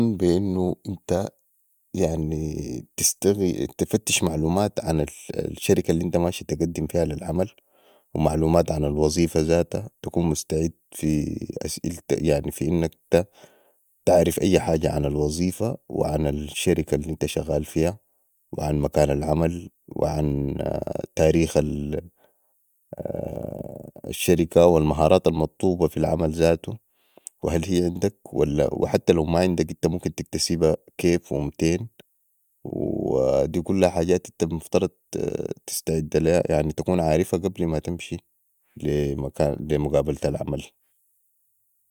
بي انو أنت يعني تستقي تفتش معلومات عن الشركة الانت ماشي تقدم فيها لي العمل ومعلومات عن الوظيفه ذ اتا تكون مستعد في اسالتك انك أنت تعرف أي حاجه عن الوظيفه وعن الشركه الانت شغال فيها وعن مكان العمل وعن تاريخ الشركه وعن المهارات المطلوبه في العمل زاتو وهل هي عندك وحتي لو ما عندك أنت ممكن تكتسبا كيف ومتين ودي كلها حجات أنت مفروض تستعد ليها يعني تكون عارفا قبل ماتمشي لي مقابلة العمل